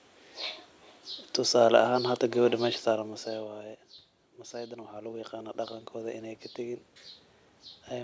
Tusaale ahaan hada gawada mesha saaran massai waaye masaaidana waxaa lagu aqaanaa daqankooda inaay katagin ay